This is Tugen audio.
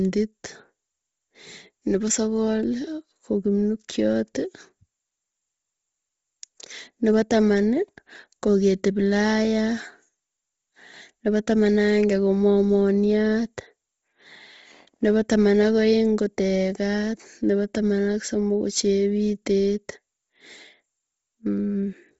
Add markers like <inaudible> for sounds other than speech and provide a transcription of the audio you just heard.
emndit, nepo sogoli ko kupnukiot, nepa taman ko keti playa, nepo taman aenge koo momoniat, nepo taman ak aeng ko tegat, nepo taman ak somok ko chepitet, <hesitation>